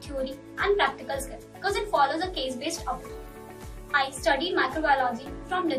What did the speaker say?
theory and practical skills because it follows a case-based approach. I studied microbiology from